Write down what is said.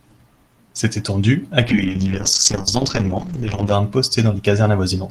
Cette étendue accueillait les diverses séances d’entrainement des gendarmes postés dans les casernes avoisinantes.